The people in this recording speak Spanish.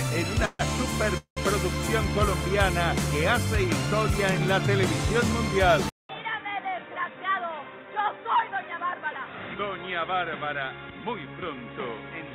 en una superproducción colombiana que hace historia en la televisión mundial. ¡Mírame, desgraciado! ¡Yo soy Doña Bárbara! Doña Bárbara, muy pronto, en Ciudad